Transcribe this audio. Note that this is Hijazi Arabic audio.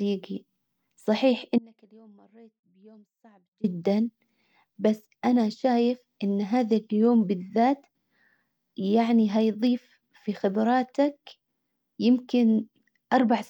صديجي صحيح جدا بس انا شايف ان هذا اليوم بالذات يعني هيضيف في خبراتك يمكن اربع